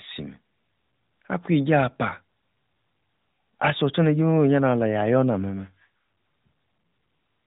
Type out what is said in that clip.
akwui-jiapa. aso-tchor neije onyio-nyia-anah aleyo-yor-nah-meh meh